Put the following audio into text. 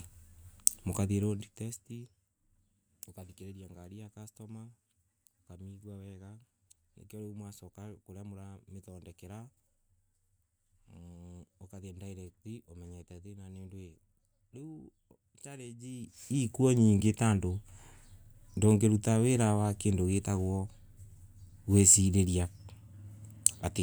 mukathie roadi testi ukathikararia ngari ya customer ukamiigua wega nikio riu mwasoka koria morami thandekera, mmh ukathie ndirecti omenyete thiina ni ndui riiu challengei iikuo nyingay tandondungiruta wira wa kindu gitagwo gwiciraria, ati